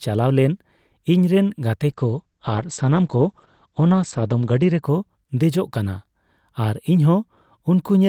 ᱪᱟᱞᱟᱣ ᱞᱮᱱ ᱤᱧ ᱨᱮᱱ ᱜᱟᱛᱮᱠᱚ ᱟᱨ ᱥᱟᱱᱟᱢ ᱠᱚ ᱚᱱᱟ ᱥᱟᱫᱚᱢ ᱜᱟᱹᱰᱤ ᱨᱮᱠᱚ ᱫᱮᱡᱚᱜ ᱠᱟᱱᱟ ᱟᱨ ᱤᱧᱦᱚᱸ ᱩᱱᱠᱩ